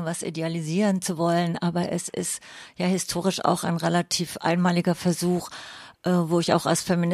was idealisieren zu wollen, aber es ist ja historisch auch ein relativ einmaliger Versuch, äh, wo ich auch als